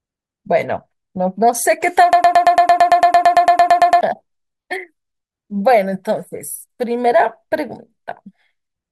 Bueno, no, no sé qué tan Bueno, entonces, primera pregunta.